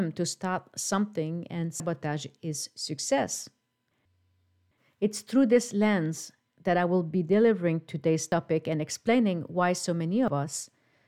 to start something and sabotage his success? It's through this lens that I will be delivering today's topic and explaining why so many of us